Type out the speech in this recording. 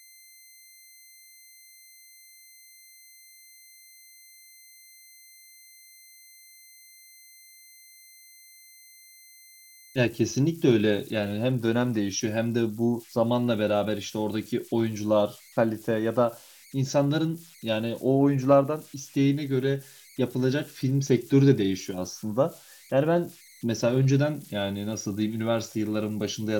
Ya kesinlikle öyle yani hem dönem değişiyor hem de bu zamanla beraber işte oradaki oyuncular kalite ya da insanların yani o oyunculardan isteğine göre yapılacak film sektörü de değişiyor aslında. Yani ben mesela önceden yani nasıl diyeyim üniversite yıllarımın başında ya